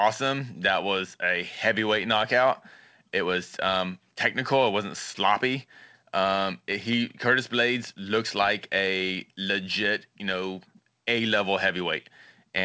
awesome. That was a heavyweight knockout. It was um, technical. It wasn't sloppy. Um, he Curtis Blaydes looks like a legit, you know, A level heavyweight,